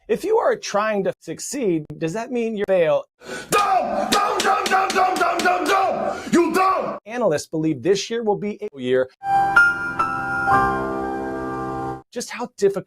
If you are trying to succeed, does that mean you fail? Dumb! Dumb, dumb, dumb, dumb, dumb, dumb, dumb! You dumb! Analysts believe this year will be a year. Just how difficult